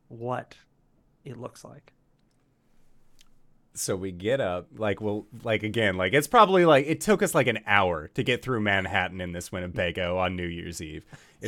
what it looks like? so we get up like we'll like again like it's probably like it took us like an hour to get through manhattan in this winnebago on new year's eve it